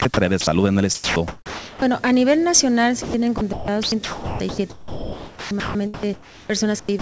Secretaría de Salud en el Estado. Bueno, a nivel nacional se tienen contemplados 147 mil aproximadamente personas que viven